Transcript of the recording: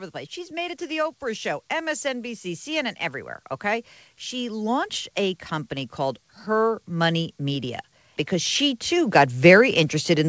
the place. She's made it to The Oprah Show, MSNBC, CNN, everywhere, okay? She launched a company called Her Money Media because she too got very interested in the